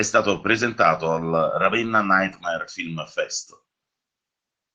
stato presentato al Ravenna Nightmare Film Fest.